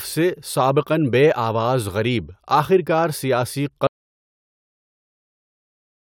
سے، سابقاََ بے آواز غریب آخرکار سیاسی قدر